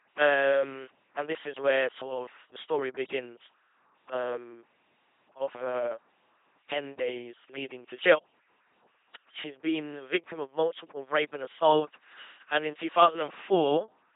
Um, and this is where sort of the story begins um, of her end days leading to jail. She's been victim of multiple rape and assault, and in 2004,